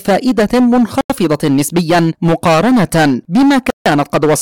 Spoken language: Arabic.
فائدة منخفضة نسبيا مقارنة بما كانت قد